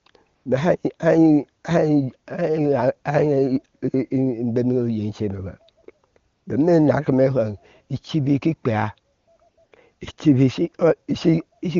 ime har i bema oye iceno ba domin a nashar ice me shi whɛŋ acbi kpɛa icibii shi ishi